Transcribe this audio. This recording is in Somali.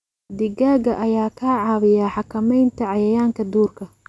Digaagga ayaa ka caawiya xakamaynta cayayaanka duurka.